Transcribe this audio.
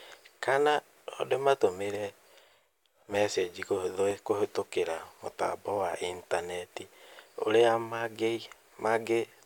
Kana ndĩmatũmĩre message kũhĩtũkĩra mũtambo wa intaneti ũrĩa